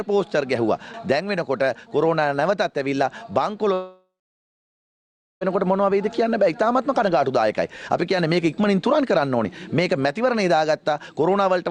Poster ගැහුවා. දැන් වෙනකොට කොරෝනා නැවතත් ඇවිල්ලා බංකොලොත් වෙනකොට මොනවා වෙයිද කියන්න බෑ. ඉතාමත්ම කනගාටුදායකයි. අපි කියන්නේ මේක ඉක්මනින් තුරන් කරන්න ඕනේ. මේක මැතිවරණේ දාගත්තා. කොරෝනා වලට